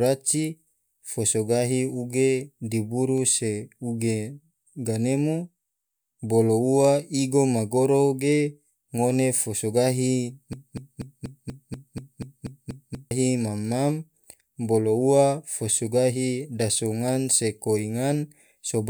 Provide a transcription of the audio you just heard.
kuraci, fo sogahi uge diburu, se uge ganemo, bolo ua igo ma goro ge ngone fo sogahi sogahi mam-mam, bolo ua fo sogahi dasu ngan, se koi ngan,